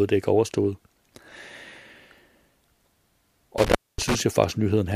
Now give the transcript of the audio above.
ikke overstået. Og synes jeg faktisk, at nyheden her